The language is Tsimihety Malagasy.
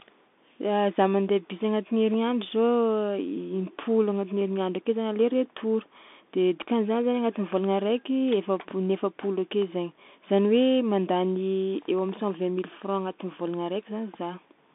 A za mandeha bus agnatin'ny herignandro zao i- impolo agnatin'ny herignandro ake zany aller retour de dikan'izany zany agnatin'ny vôlagna raiky efapo- inefapolo ake zainy, zany hoe mandany eo am'cent vingt milles francs agnatin'ny vôlagna araiky zany za.